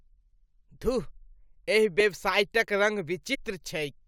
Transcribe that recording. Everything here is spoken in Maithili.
धुः, एहि वेबसाइटक रङ्ग विचित्र छैक।